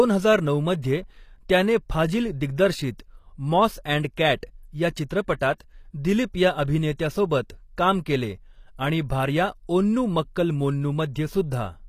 दोन हजार नऊ मध्ये त्याने फाजिल दिग्दर्शित मॉस अँड कॅट या चित्रपटात दिलीप या अभिनेत्यासोबत काम केले आणि भार्या ओन्नू मक्कल मोन्नू मध्येसुद्धा.